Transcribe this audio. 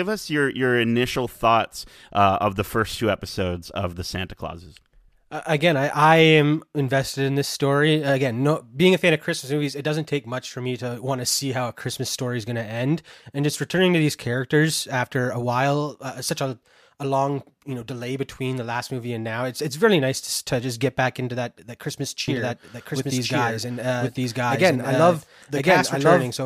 us your your initial thoughts uh, of the first two episodes of the Santa Clauses again, I, I am invested in this story. Again, no, being a fan of Christmas movies, it doesn't take much for me to want to see how a Christmas story is going to end. And just returning to these characters after a while, uh, such a, a long you know delay between the last movie and now, it's it's really nice to, to just get back into that that Christmas cheer with these guys. And uh, again, I love the cast returning so